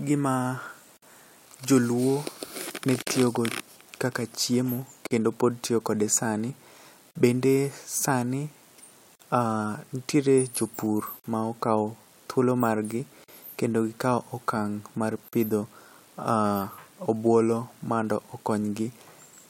gima joluo ne tiyogo kaka chiemo kendo pod tiyo kode sani bende sani ntiere jopur ma okawo thuolo margi kendo gikawo okang' mar pidho obuolo mondo okonygi